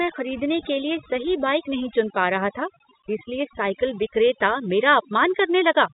मैं खरीदने के लिए सही बाइक नहीं चुन पा रहा था इसलिए साइकिल विक्रेता मेरा अपमान करने लगा